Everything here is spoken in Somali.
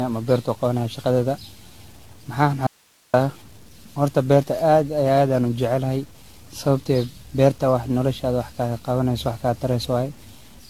ama bertu qawanaya shaqadeda, mxaan horta berta aad iyo aad ayan ujecelahay, sawabto eh, berta wax noloshad wax kalaqawaneyso wax katareyso waye,